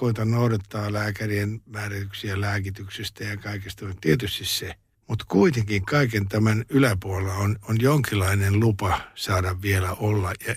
koitan noudattaa lääkärien määrityksiä lääkityksestä ja kaikesta, on tietysti se. Mutta kuitenkin kaiken tämän yläpuolella on, on jonkinlainen lupa saada vielä olla ja